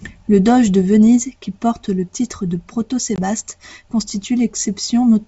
Le doge de Venise, qui porte le titre de protosébaste, constitue l'exception